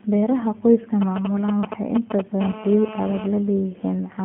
Beeraha qoysku maamulaan waxay inta badan xidhiidh adag la leeyihiin